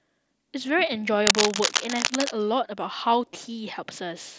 it's very enjoyable work and I've learnt a lot about how tea helps us